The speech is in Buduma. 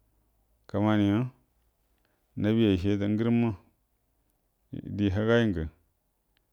kəmani ma, nabi acə ngəramma die həgan ngə